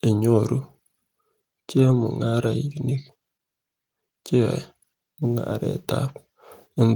nenyoru chemungarainik cheyoe mungaretab